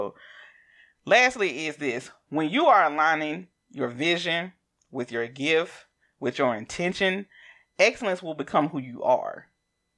Lastly, is this when you are aligning your vision, with your gift, with your intention, excellence will become who you are.